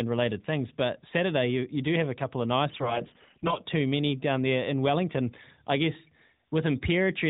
related things. But Saturday, you, you do have a couple of nice rides, not too many down there in Wellington. I guess with Imperatrix